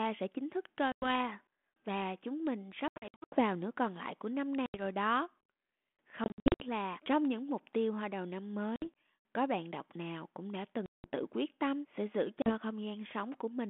sẽ chính thức trôi qua và chúng mình sắp phải bước vào nửa còn lại của năm này rồi đó. Không biết là trong những mục tiêu hoa đầu năm mới, có bạn đọc nào cũng đã từng tự quyết tâm sẽ giữ cho không gian sống của mình